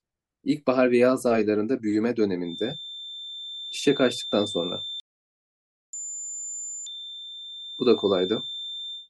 İlkbahar ve yaz aylarında büyüme döneminde. Çiçek açtıktan sonra. Bu da kolaydı.